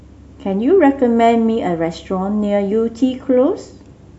can you recommend me a restaurant near Yew Tee Close